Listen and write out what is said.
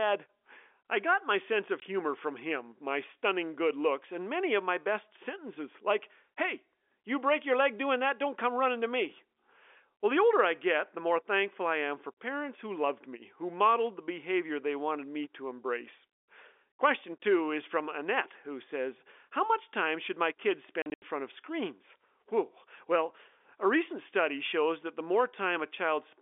dad. I got my sense of humor from him, my stunning good looks, and many of my best sentences, like, hey, you break your leg doing that, don't come running to me. Well, the older I get, the more thankful I am for parents who loved me, who modeled the behavior they wanted me to embrace. Question two is from Annette, who says, How much time should my kids spend in front of screens? Whew. Well, a recent study shows that the more time a child